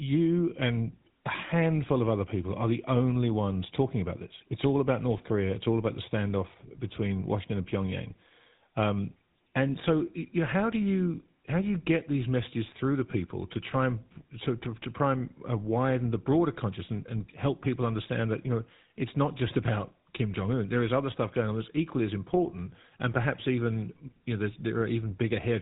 you and a handful of other people are the only ones talking about this. It's all about North Korea. It's all about the standoff between Washington and Pyongyang. Um, and so, you know, how do you how do you get these messages through to people to try and to, to, to try and uh, widen the broader consciousness and, and help people understand that you know it's not just about Kim Jong Un. There is other stuff going on that's equally as important, and perhaps even you know there are even bigger hair